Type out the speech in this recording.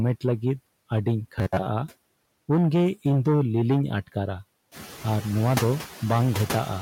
ᱦᱟᱢᱮᱴ ᱞᱟᱹᱜᱤᱫ ᱟᱹᱰᱤᱧ ᱠᱷᱟᱴᱟᱜᱼᱟ ᱩᱱᱜᱮ ᱤᱧ ᱫᱚ ᱞᱤᱞᱤᱧ ᱟᱴᱠᱟᱨᱟ, ᱟᱨ ᱱᱚᱶᱟ ᱫᱚ ᱵᱟᱝ ᱜᱷᱚᱴᱟᱜᱼᱟ